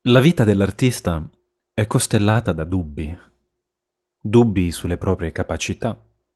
La vita dell'artista è costellata da dubbi, dubbi sulle proprie capacità,